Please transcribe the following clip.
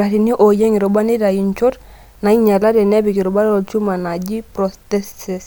ilkitarrini ooyieng' rubat neitayu nchot nainyalate nepik rubat olchuma naaji prostheses.